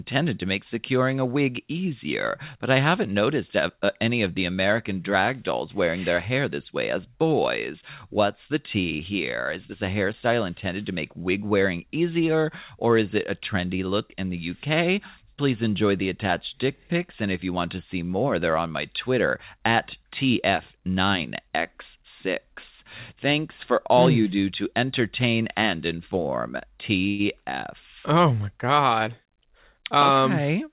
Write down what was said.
intended to make securing a wig easier, but I haven't noticed uh, uh, any of the American drag dolls wearing their hair this way as boys. What's the tea here? Is this a hairstyle intended to make wig wearing easier, or is it a trendy look in the UK? Please enjoy the attached dick pics, and if you want to see more, they're on my Twitter at TF9X6. Thanks for all hmm. you do to entertain and inform. TF. Oh my god. Um, okay.